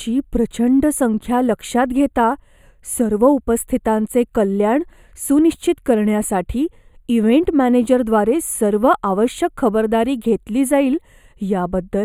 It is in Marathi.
प्रचंड संख्या लक्षात घेता, सर्व उपस्थितांचे कल्याण सुनिश्चित करण्यासाठी इव्हेंट मॅनेजरद्वारे सर्व आवश्यक खबरदारी घेतली जाईल याबद्दल